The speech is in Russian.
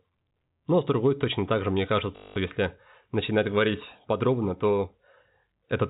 Но с другой точно так же мне кажется, если начинать говорить подробно, то этот